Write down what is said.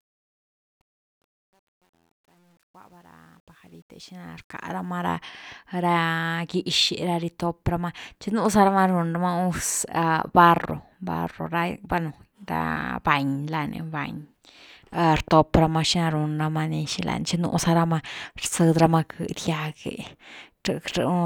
many ra pajarit’e, val´na za ni rgwa va, ra pajarit’e xina ricka rama ra gix’e ra ritop rama, chi nú rama run rama gus barro, barro ra, bueno, bañ lá ni bañ rtop rama, xina run rama ni, xilani, tchi nú zaramarzëd r ama gëdy gyagrh rh,